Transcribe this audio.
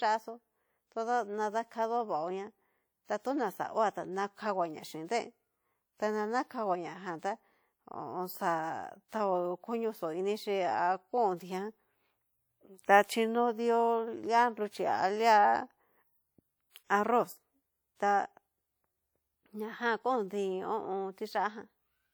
xó toda na dakadó vaóña ta tona xa hóa tá nakaguaña xin deen, taña nakadoñajan tá ho o on. xa tao koñoxó inixhi a kon dían ta xhinó dio lia nruchí alia arroz ta ña jan kon din ho o on. tiyájan.